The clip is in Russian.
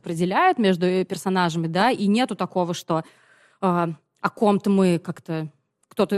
распределяет между э, персонажами, да, и нету такого, что э, о ком-то мы как-то кто-то